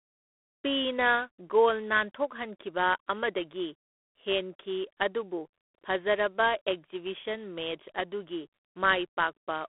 ꯄꯤ꯬ꯅ goal ꯅꯥꯟꯊꯣꯛꯍꯟꯈꯤꯕ ꯑꯃꯗꯒꯤ ꯍꯦꯟꯈꯤ ꯑꯗꯨꯕꯨ ꯐꯖꯔꯕ ꯑꯦꯛꯖꯤꯕꯤꯁꯟ ꯃꯦꯆ ꯑꯗꯨꯒꯤ ꯃꯥꯏꯄꯥꯛꯄ